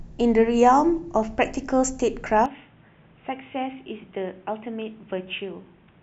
in the realm of practical statecraft success is the ultimate virtue